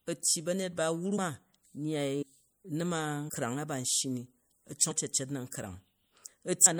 A̱ tyyi ba̱nyet ba, a̱ wrok ma, le na ma̱nkrang a ba n shyi a̱ cong a̱cecet na̱nkrang